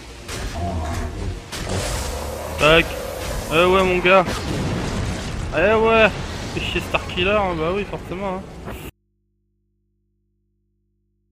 Tac. Eh ouais mon gars. Eh ouais. chez chier Starkiller, bah oui forcément. Hein. Starkiller